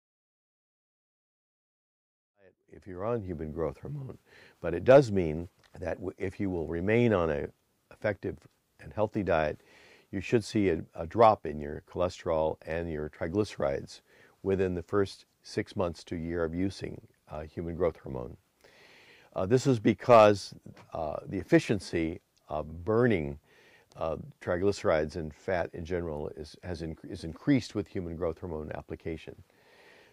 mean that you can go onto a high fat diet if you're on human growth hormone, but it does mean that if you will remain on an effective and healthy diet, you should see a, a drop in your cholesterol and your triglycerides within the first six months to a year of using uh, human growth hormone. Uh, this is because uh, the efficiency of burning uh, triglycerides and fat in general is, has in, is increased with human growth hormone application.